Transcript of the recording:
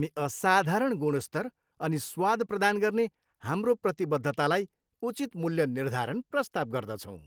असाधारण गुणस्तर अनि स्वाद प्रदान गर्ने हाम्रो प्रतिबद्धतालाई उचित मूल्य निर्धारण प्रस्ताव गर्दछौँ।